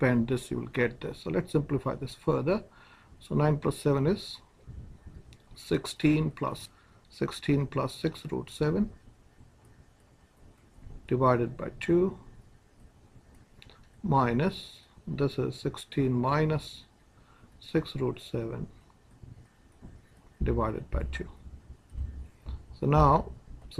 this you will get this so let's simplify this further so 9 plus 7 is 16 plus 16 plus 6 root 7 divided by 2 minus this is 16 minus 6 root 7 divided by 2 so now